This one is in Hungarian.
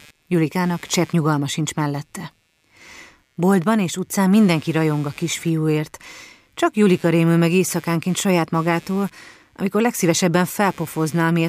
Julikának csepp nyugalma sincs mellette. Boltban és utcán mindenki rajong a kisfiúért, csak Julika rémül meg éjszakánként saját magától, amikor legszívesebben felpofozná, amiért